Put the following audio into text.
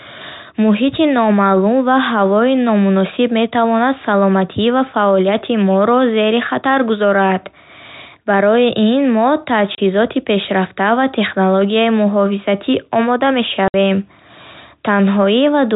Муҳити номаълум ва ҳавои номуносиб метавонад саломатӣ ва фаъолияти моро зери хатар гузорад. Барои ин, мо бо таҷҳизоти пешрафта ва технологияи муҳофизатӣ омода мешавем. Танҳоӣ ва